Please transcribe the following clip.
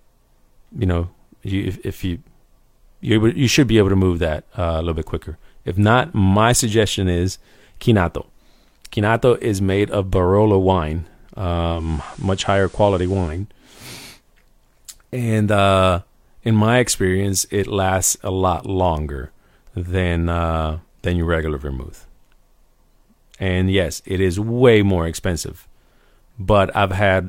you know, you, if, if you, you, you should be able to move that uh, a little bit quicker. If not, my suggestion is Chinato. Chinato is made of Barolo wine, um, much higher quality wine. And uh, in my experience, it lasts a lot longer than uh, than your regular vermouth. And yes, it is way more expensive. But I've had